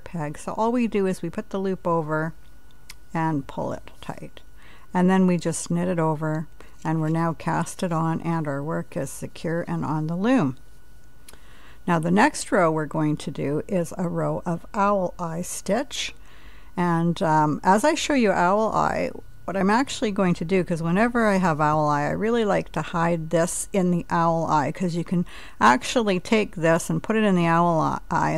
peg. So all we do is we put the loop over and pull it tight. And then we just knit it over and we're now casted on and our work is secure and on the loom. Now the next row we're going to do is a row of owl eye stitch. And um, as I show you owl eye, what I'm actually going to do, because whenever I have owl eye, I really like to hide this in the owl eye, because you can actually take this and put it in the owl eye,